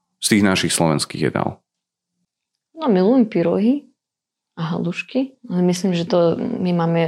Z tých našich slovenských jedál. No milujem pyrohy a halušky. Myslím, že to my máme